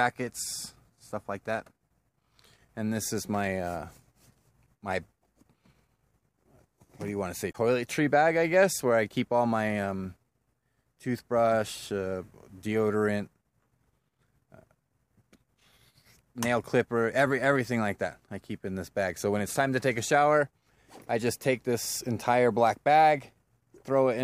jackets, stuff like that. And this is my uh, my what do you want to say toiletry bag, I guess, where I keep all my um, toothbrush, uh, deodorant, uh, nail clipper, every everything like that. I keep in this bag. So when it's time to take a shower I just take this entire black bag, throw it